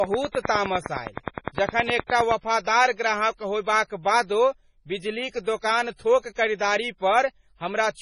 बहुत तामस आयल जखन एकटा वफादार ग्राहक होयबाक बादो बिजलीक दोकान थोक खरीदारी पर हमरा